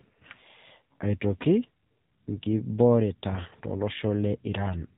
Aitoki nkiboreta tolosho le Iran.